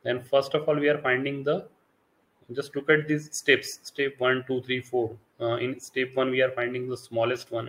then first of all we are finding the just look at these steps step one two three four uh, in step one we are finding the smallest one